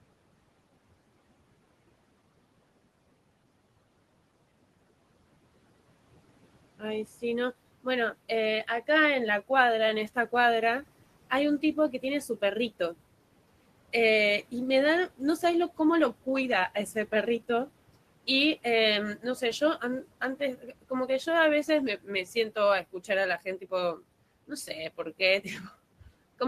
ay, sí, no. Bueno, eh, acá en la cuadra, en esta cuadra, hay un tipo que tiene su perrito. Eh, y me da, no sabes lo, cómo lo cuida a ese perrito. Y eh, no sé, yo an- antes, como que yo a veces me, me siento a escuchar a la gente, tipo, no sé por qué, tipo, como